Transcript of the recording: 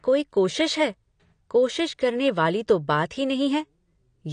कोई कोशिश है? कोशिश करने वाली तो बात ही नहीं है,